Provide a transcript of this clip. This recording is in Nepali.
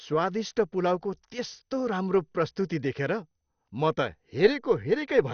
स्वादिष्ट पुलाउको त्यस्तो राम्रो प्रस्तुति देखेर म त हेरेको हेरेकै